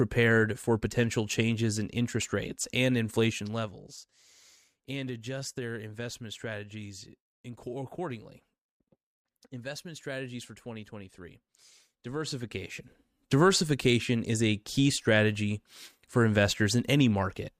prepared for potential changes in interest rates and inflation levels and adjust their investment strategies accordingly. Investment strategies for 2023 diversification. Diversification is a key strategy for investors in any market.